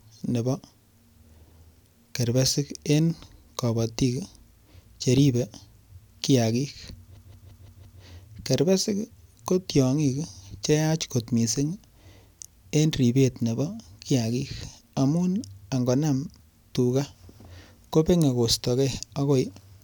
nebo keribesik en kabotik cheribe kiyakik keribesik ko tiong'ik che yaach kot mising' en ribet nebo kiyakik amun ingonam tuga kobeng'e koistogei akoi